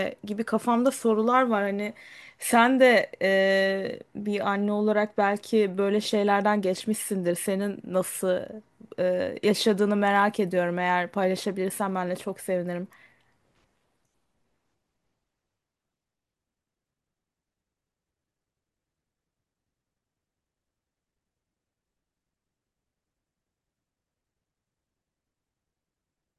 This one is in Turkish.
gibi kafamda sorular var hani sen de e, bir anne olarak belki böyle şeylerden geçmişsindir. Senin nasıl? e, yaşadığını merak ediyorum. Eğer paylaşabilirsen benle çok sevinirim.